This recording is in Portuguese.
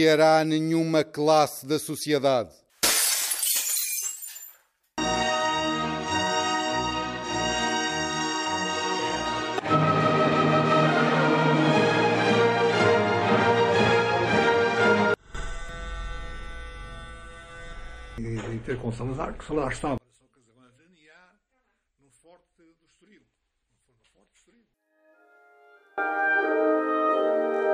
nenhuma classe da sociedade. e ter com Salazar, Arcos, lá estava a sua casa de Aniá, no Forte do Estoril. Foi no Forte do Estoril.